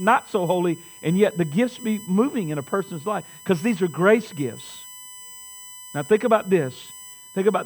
not so holy, and yet the gifts be moving in a person's life because these are grace gifts. Now think about this. Think about